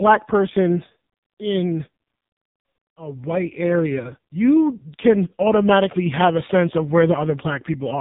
black person in a white area, you can automatically have a sense of where the other black people are,